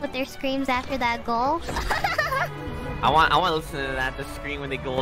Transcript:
with their screams after that goal. I want I want to listen to that, the scream when they gold